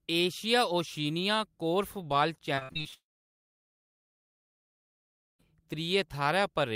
Asia-Oceania korfball championship त्रिये थाह्‌‌‌रै पर